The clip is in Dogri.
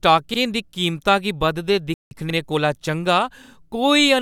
स्टॉकें दी कीमता गी बधदे दिक्खने कोला चंगा कोई